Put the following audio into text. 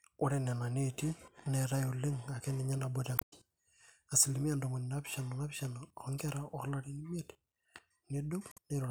ore nena neeti neetai oleng akeninye nabo asilimia ntomoni naapishana oopishana oonkera oolarin imiet nedou neirura